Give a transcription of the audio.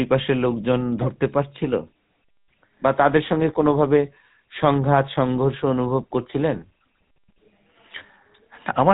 পরিপাশের লোকজন ধরতে পারছিল বা তাদের সঙ্গে কোনোভাবে সংঘাত সংঘর্ষ অনুভব করছিলেন আমার